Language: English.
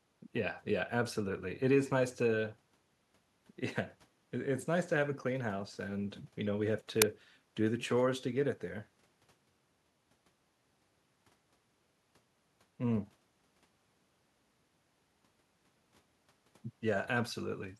Yeah, yeah, absolutely. It is nice to yeah. It- It's nice to have a clean house and you know we have to do the chores to get it there. Mm, yeah, absolutely.